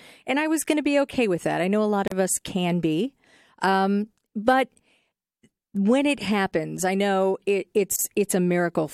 and I was going to be okay with that. I know a lot of us can be. Um, but when it happens, I know it, it's it's a miracle